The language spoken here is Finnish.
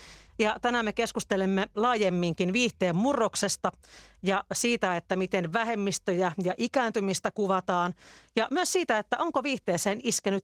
Ja tänään me keskustelemme laajemminkin viihteen murroksesta ja siitä, että miten vähemmistöjä ja ikääntymistä kuvataan. Ja myös siitä, että onko viihteeseen iskenyt